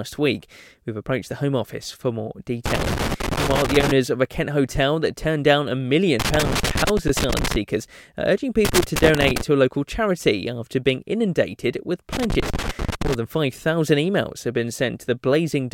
week. We've approached the Home Office for more details. Meanwhile, the owners of a Kent hotel that turned down a million pounds to house asylum seekers are urging people to donate to a local charity city after being inundated with pledges. More than 5,000 emails have been sent to the Blazing